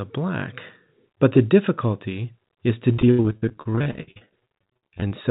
the black, but the difficulty is to deal with the gray, and so